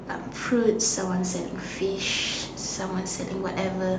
fruits or someone's selling fish or selling whatever